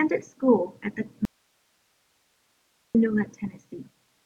attended school at The Chattanooga, Tennessee.